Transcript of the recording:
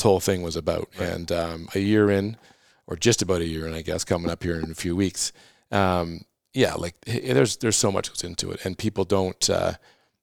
whole thing was about. Right. And um, a year in, or just about a year in, I guess, coming up here in a few weeks, um, yeah, like eh, eh, there's there's so much into it, and people don't. Uh,